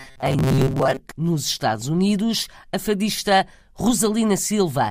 em Newark, nos Estados Unidos, a fadista Rosalina Silva